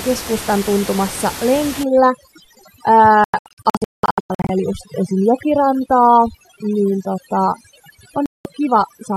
keskustan tuntumassa lenkillä. Öö, asutaan aika lähellä just esim. jokirantaa, niin tota, on ollut kiva